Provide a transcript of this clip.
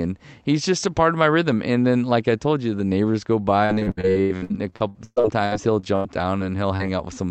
and he's just a part of my rhythm and then like I told you the neighbors go by and they wave and a couple sometimes he'll jump down and he'll hang out with some